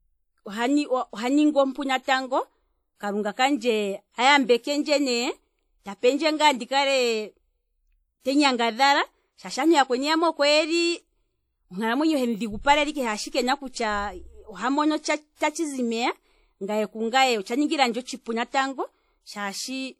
oha- oha ningi ompu natango kalunga kandje ayambekendje ne, ta pendje ngaa ndi kale tenyangadhala shaashi yakweni yamwe oko yeli onkalamwenyo hemu dhigupalela shaashi kena kutya oha monotsha tatshizi mpeya, ngaye ku ngaye otsha ningilandje otshipu shaashi